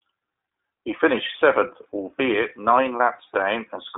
He finished seventh albeit nine laps down and